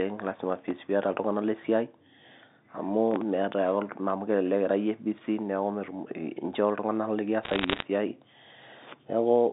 oleng lasima sii piata iltung'anak lesiai amu kelelek ira yie busy neeku incho iltung'anak likiasaki iyie esiai niaku